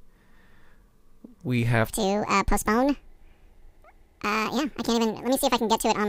we have to uh, postpone. Uh, yeah, I can't even. Let me see if I can get to it on